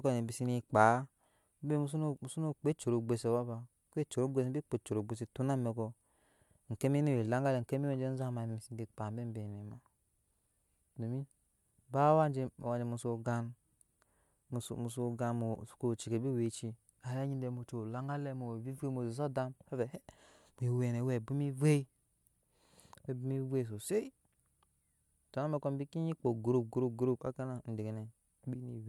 amɛkɔ bsene kpaa musuno zuko we ecuru ogbuse bike kpaa na amɛk okemi kowe elaŋgalɛ kemi weke zagana musuko we ocɛkɛbi owecin hani onyi vɛɛ mu we olaŋgalɛ muwe ovei vei musu zosa adam avɛɛ hɛ musoya oɛnɛ wɛ bwoma evei wɛɛ bwoma evei sosai ama na mɛkɔ bike nyi kpo hatha nan dekene bie